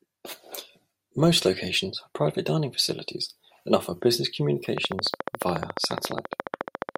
Most locations have private dining facilities and offer business communications via satellite.